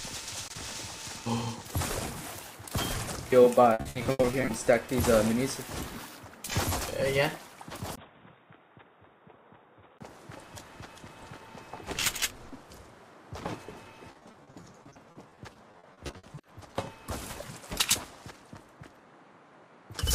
Yo, bot, can you come over here and stack these uh, minis? Uh, yeah.